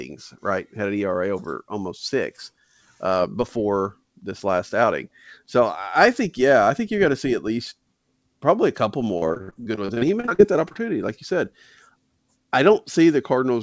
innings. Right, had an ERA over almost six uh, before this last outing. So I think, yeah, I think you're going to see at least probably a couple more good ones, and he may not get that opportunity, like you said. I don't see the Cardinals